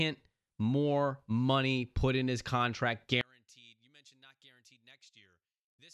more money put in his contract guaranteed. You mentioned not guaranteed next year. This